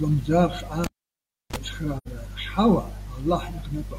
ахлымӡаах ацхыраара ахьҳауа Аллаҳ иҟынтә